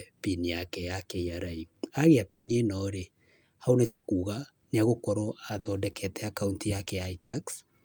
pini yake ya KRA. Agĩa pini ĩno-rĩ, hau nĩtakuga, nĩegũkorwo athondekete akaunti yake ya itax,